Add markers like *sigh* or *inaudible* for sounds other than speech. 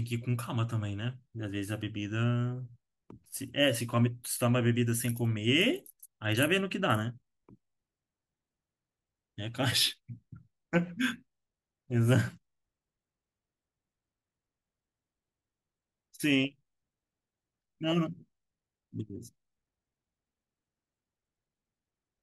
que ir com calma também, né? Às vezes a bebida. Se, é, se come, se toma a bebida sem comer, aí já vê no que dá, né? É caixa. *laughs* Exato. Sim. Não, não.